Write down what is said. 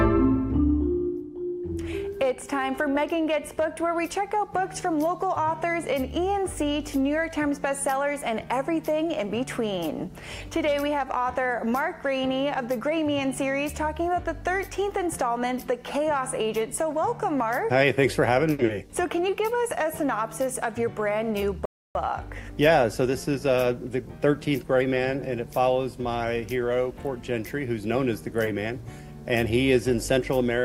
it's time for Meghan Gets Booked, where we check out books from local authors in ENC to New York Times bestsellers and everything in between. Today we have author Mark Greaney of the Gray Man series talking about the 13th installment, The Chaos Agent. So welcome, Mark. Hi, thanks for having me. So can you give us a synopsis of your brand new book? Yeah, so this is uh, the 13th Gray Man, and it follows my hero, Court Gentry, who's known as the Gray Man and he is in Central America